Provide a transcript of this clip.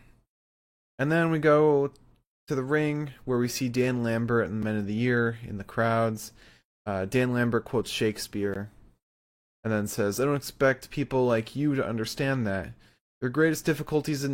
And then we go to the ring where we see Dan Lambert and Men of the Year in the crowds. Uh, Dan Lambert quotes Shakespeare and then says, I don't expect people like you to understand that. Your greatest difficulties